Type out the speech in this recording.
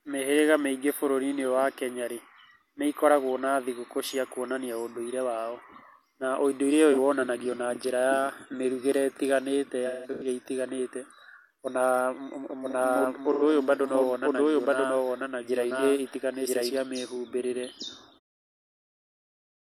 Mĩhĩrĩga mĩingĩ bũrũri-inĩ ũyũ wa Kenya rĩ, nĩ ikoragwo na thigũkũ cia kuonania ũndũire wao, na ũndũire ũyũ wonanagio na njĩra ya mĩrugĩre ĩtiganĩte ya ndũire itiganĩte. Ona ũyũ mbandũ nowonanagio na njĩrainĩ itiganĩte cia mĩhumbĩrĩre, ona harĩ gũthondeka mĩgathĩ,